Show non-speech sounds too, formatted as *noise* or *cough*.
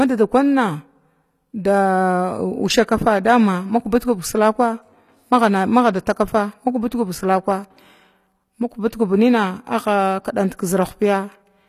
nuwa ushakafa dama to magatakafa makubt kub shaka maga da takafa makubut kub shaka makubut kubnina magatakafa makubut kub shaka ma kubut kub nina kaf *unintelligible*